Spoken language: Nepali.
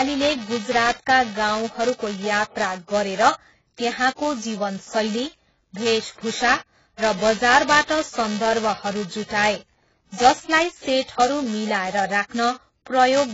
गुजरातका गाउँहरूको यात्रा गरेर त्यहाँको जीवनशैली, वेशभूषा र बजारबाट सन्दर्भहरू जुटाए, जसलाई सेटहरू मिलाएर राख्न प्रयोग